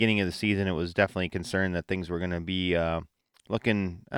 beginning of the season, it was definitely a concern that things were going to be uh, looking, I